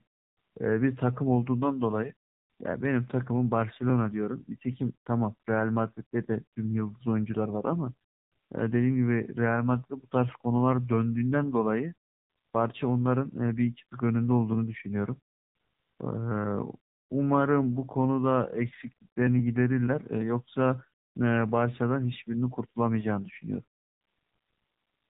e, bir takım olduğundan dolayı ya benim takımım Barcelona diyorum. Nitekim tamam Real Madrid'de de tüm yıldız oyuncular var ama e, dediğim gibi Real Madrid'de bu tarz konular döndüğünden dolayı Barça onların e, bir iki tık önünde olduğunu düşünüyorum. E, umarım bu konuda eksikliklerini giderirler. E, yoksa e, Barça'dan hiçbirini kurtulamayacağını düşünüyorum.